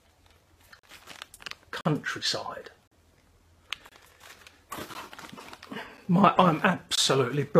countryside. My, I'm absolutely